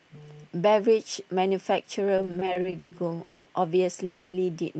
beverage manufacturer Marigold obviously did